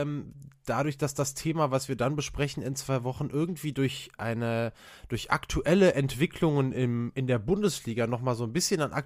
ähm, dadurch, dass das Thema, was wir dann besprechen in zwei Wochen, irgendwie durch eine, durch aktuelle Entwicklungen im, in der Bundesliga nochmal so ein bisschen an